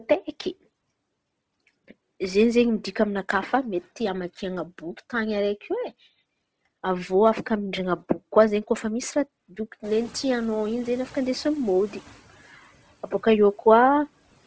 bibliôteky izen̈y izen̈y midika aminakà fa mety hamakian̈a boky tan̈y araiky io e. Avy eo afaka mindran̈a boky kôfa misy tian̈ô in̈y afaky andesy mody bôaka eo koa